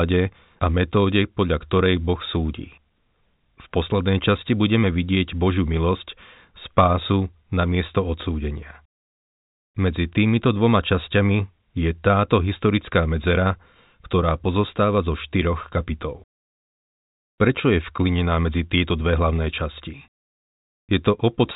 vláde a metóde, podľa ktorej Boh súdi. V poslednej časti budeme vidieť Božiu milosť, spásu na miesto odsúdenia. Medzi týmito dvoma časťami je táto historická medzera, ktorá pozostáva zo štyroch kapitol. Prečo je vklinená medzi tieto dve hlavné časti? Je to